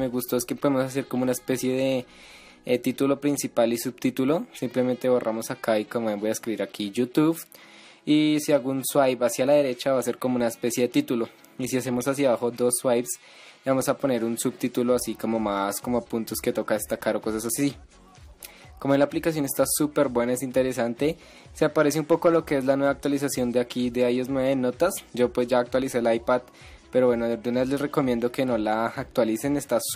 me gustó es que podemos hacer como una especie de eh, título principal y subtítulo. Simplemente borramos acá y como voy a escribir aquí YouTube y si hago un swipe hacia la derecha va a ser como una especie de título y si hacemos hacia abajo dos swipes le vamos a poner un subtítulo así como más como puntos que toca destacar o cosas así como la aplicación está súper buena, es interesante, se aparece un poco lo que es la nueva actualización de aquí de iOS 9 Notas. Yo pues ya actualicé el iPad, pero bueno, de una vez les recomiendo que no la actualicen, está